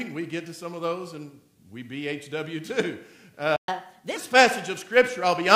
we get to some of those, and we BHW too. Uh, this passage of Scripture, I'll be